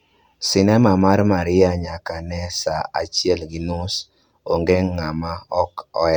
Sinema mar Maria nyaka ne saa achiel gi nus, onge ng'ama ok